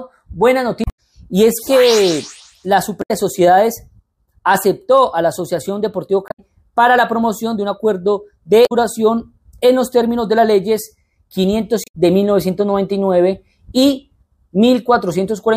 buenas noticias Y es que la de Sociedades aceptó a la Asociación Deportivo Cali para la promoción de un acuerdo de reestructuración en los términos de las leyes 550 de 1999 y 1445